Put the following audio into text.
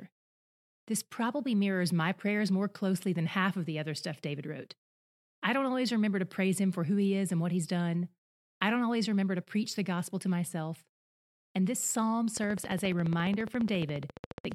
This probably mirrors my prayers more closely than half of the other stuff David wrote. I don't always remember to praise him for who he is and what he's done. I don't always remember to preach the gospel to myself. And this psalm serves as a reminder from David that